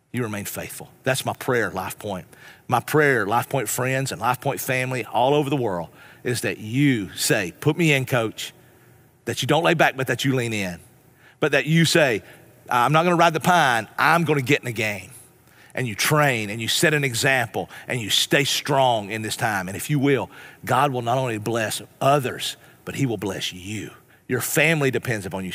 you remain faithful. That's my prayer, Life Point. My prayer, Life Point friends and Life Point family all over the world, is that you say, Put me in, coach, that you don't lay back, but that you lean in, but that you say, I'm not gonna ride the pine, I'm gonna get in the game. And you train and you set an example and you stay strong in this time. And if you will, God will not only bless others, but He will bless you. Your family depends upon you